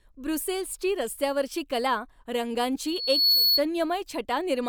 ब्रुसेल्सची रस्त्यावरची कला रंगांची एक चैतन्यमय छटा निर्माण